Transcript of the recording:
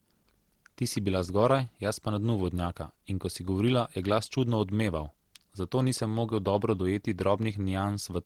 Ti si bila zgoraj, jaz pa na dnu vodnjaka, in ko si govorila, je glas čudno odmeval, zato nisem mogel dobro dojeti drobnih nians v